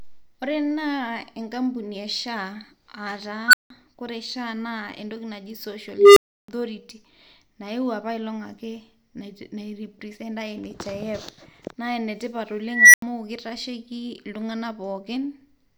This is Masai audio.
Ore ene na enkampuni e SHA, aa ore SHA na entoki naji "Social Authority", nayieu apaelong' ake, nairepresenta NHIF. Ene tipat oleng' amu kitasheki iltung'ana pookin,